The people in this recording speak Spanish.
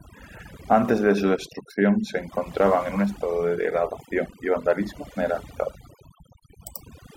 Antes de su destrucción, se encontraban en un estado de degradación y vandalismo generalizado.